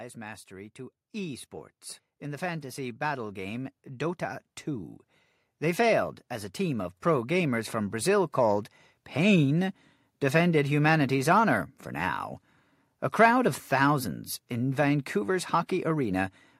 mastery to esports in the fantasy battle game Dota 2. They failed as a team of pro gamers from Brazil called paiN defended humanity's honor, for now, a crowd of thousands in Vancouver's hockey arena